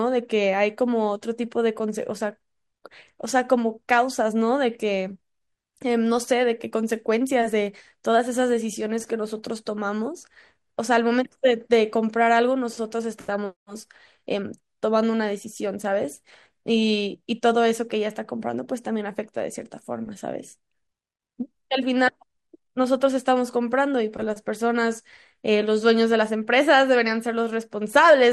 De que hay como otro tipo de conse- o sea, o sea, como causas, ¿no? De que em, no sé, de qué consecuencias de todas esas decisiones que nosotros tomamos. O sea, al momento de, de comprar algo, nosotros estamos em, tomando una decisión, ¿sabes? Y, y todo eso que ella está comprando, pues también afecta de cierta forma, ¿sabes? al final, nosotros estamos comprando y pues las personas, eh, los dueños de las empresas deberían ser los responsables,